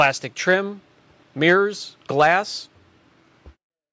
plastic trim, mirrors, glass.